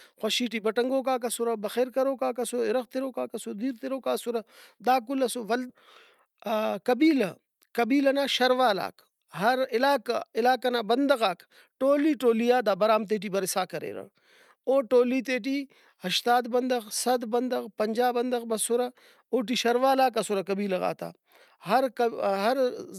خوشی ٹی بٹنگوکاک اسرہ بخیر کروکا اسرہ اِرغ تروکاک اسر دِیر تروکا اسرہ دا کل اسر ولدا قبیلہ قبیلہ نا شروالاک ہر علاقہ علاقہ نا بندغاک ٹولی ٹولیئا دا برام تے ٹی برسا کریرہ او ٹولی تے ٹی ہشتاد بندغ صد بندغ پنجا بندغ بسُرہ اوٹی شروالاک اسرہ قبیلہ غاتا ہر ہر